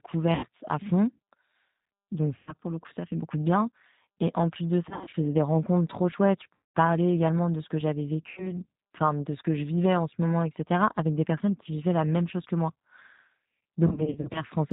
découverte à fond. Donc pour le coup, ça fait beaucoup de bien. Et en plus de ça, je faisais des rencontres trop chouettes. Je pouvais parler également de ce que j'avais vécu, enfin de ce que je vivais en ce moment, etc., avec des personnes qui vivaient la même chose que moi. Donc des opères françaises